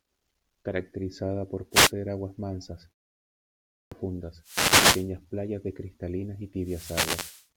Caracterizada por poseer aguas mansas, profundas, pequeñas playas de cristalinas y tibias aguas.